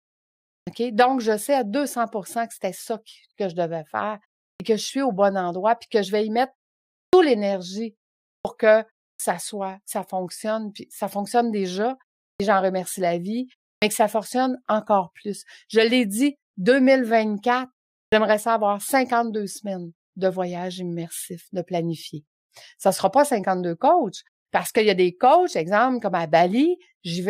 Donc, je sais à 200 que c'était ça que je devais faire et que je suis au bon endroit puis que je vais y mettre toute l'énergie pour que ça soit, ça fonctionne, puis ça fonctionne déjà et j'en remercie la vie, mais que ça fonctionne encore plus. Je l'ai dit, 2024, j'aimerais savoir 52 semaines de voyage immersif, de planifier. Ça ne sera pas 52 coachs parce qu'il y a des coachs, exemple, comme à Bali, j'y